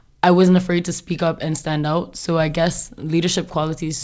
I wasn't afraid to speak up and stand out. So I guess leadership qualities